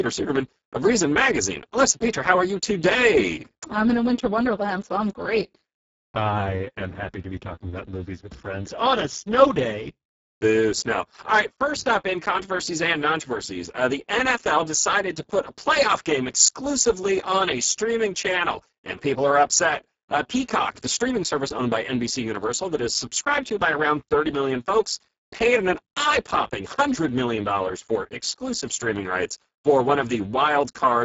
Peter Suderman of Reason Magazine. Alyssa, Peter, how are you today? I'm in a winter wonderland, so I'm great. I am happy to be talking about movies with friends on a snow day. Boo, snow. All right, first up in controversies and controversies, uh, the NFL decided to put a playoff game exclusively on a streaming channel, and people are upset. Uh, Peacock, the streaming service owned by NBC Universal that is subscribed to by around 30 million folks, paid an eye popping $100 million for exclusive streaming rights for one of the wild card